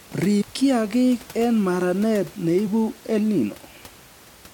Riib kiagik eng maranet neibu EL Nino